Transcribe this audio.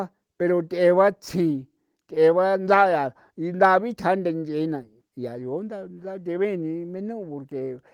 pero tjee ba tsjin tjee ba nda ia inda bitja ndanyee yaa rion ntha ntha thee beni meno porque